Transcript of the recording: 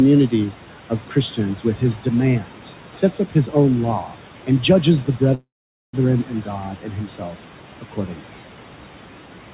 community of Christians with his demands, sets up his own law, and judges the brethren and God and himself accordingly.